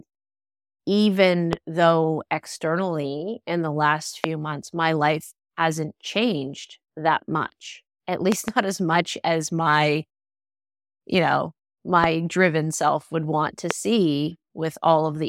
even though externally in the last few months, my life hasn't changed that much, at least not as much as my, you know, my driven self would want to see with all of the